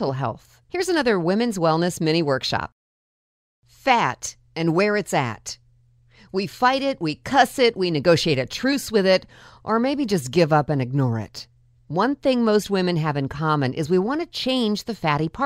health. Here's another Women's Wellness mini workshop Fat and where it's at. We fight it, we cuss it, we negotiate a truce with it, or maybe just give up and ignore it. One thing most women have in common is we want to change the fatty parts